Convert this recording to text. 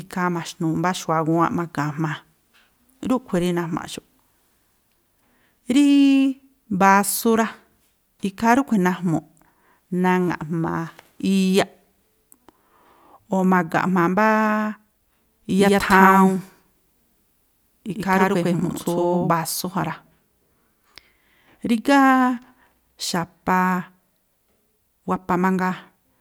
ikhaa ma̱xnu̱u̱ mbá xu̱wa̱a gúwánꞌ ma̱ga̱a̱n jma̱a, rúꞌkhui̱ rí najmaꞌxu̱ꞌ. Rííí bású rá, ikhaa rúꞌkhui̱ najmu̱ꞌ naŋa̱ꞌ jma̱a iyaꞌ, o̱ ma̱ga̱nꞌ jma̱a mbá iyathawuun, ikhaa rúꞌkhui̱ ejmu̱ꞌ tsú bású ja rá. Rígá xa̱pa wapa mangaa